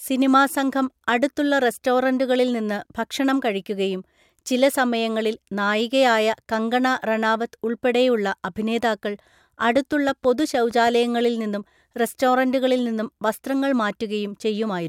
Cinema സംഘം അടുത്തുള്ള റെസ്റ്റോറൻ്റുകളിൽനിന്ന് ഭക്ഷണം കഴിക്കുകയും ചില സമയങ്ങളിൽ നായികയായ കങ്കണ റണാവത് ഉൾപ്പെടെയുള്ള അഭിനേതാക്കൾ അടുത്തുള്ള പൊതു ശൗചാലയങ്ങളിൽനിന്നും റെസ്റ്റോറൻ്റുകളിൽനിന്നും വസ്ത്രങ്ങൾ മാറ്റുകയും ചെയ്യുമായിരുന്നു.